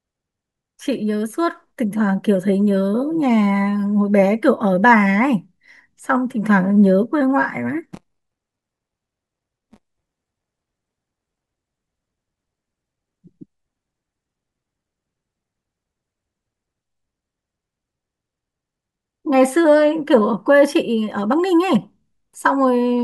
chị nhớ suốt thỉnh thoảng kiểu thấy nhớ nhà hồi bé kiểu ở bà ấy xong thỉnh thoảng nhớ quê ngoại quá ngày xưa ấy, kiểu ở quê chị ở Bắc Ninh ấy xong rồi